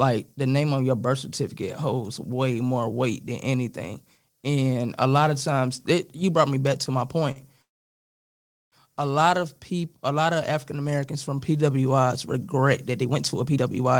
Like the name on your birth certificate holds way more weight than anything. And a lot of times, it, you brought me back to my point. A lot of people, a lot of African Americans from PWIs regret that they went to a PWI